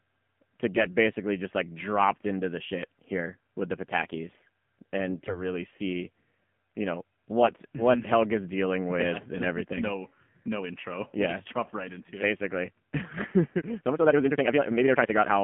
to get basically just like dropped into the shit here with the Patakis and to really see, you know, what what Helga's dealing with yeah, and everything. No no intro. Yeah. just jump right into it. Basically. so much so that it was interesting. I feel like maybe they were trying to figure out how